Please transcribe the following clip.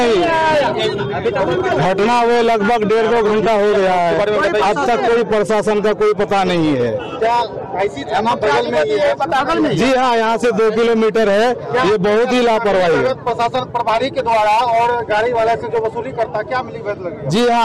नहीं घटना हुए लगभग डेढ़ दो घंटा हो गया है अब तक कोई प्रशासन का कोई पता नहीं है जी हाँ यहाँ से दो किलोमीटर है ये बहुत ही लापरवाही प्रशासन प्रभारी के द्वारा और गाड़ी वाले से जो वसूली करता क्या मिली जी हाँ